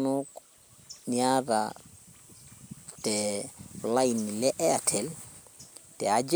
inonok niata te olaini le airtel te